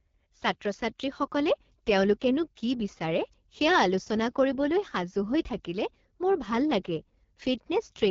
ছাত্ৰ ছাত্ৰীসকলে তেওঁলোকেনো কি বিচাৰে সেয়া আলোচনা কৰিবলৈ সাজু হৈ থাকিলে মোৰ ভাল লাগে ফিটনেছ